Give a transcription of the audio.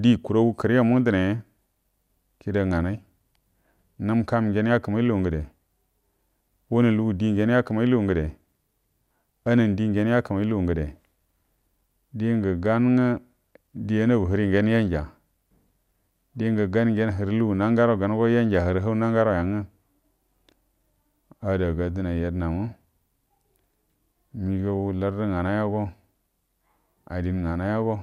di kuraga kurima mungu dine kida nganai nam kam ngen yakuma lugu ngude wuna luga di ngen yakumai lugu ugude anandi ugen yakumai lugu ngude dingu gan uga di anagu hiri ngenə dine yanja dingu gangen huru narigaro dine yanja huru han nangaro yanga adaga dunai yadənama migan lartu nganuga go adin nganaigago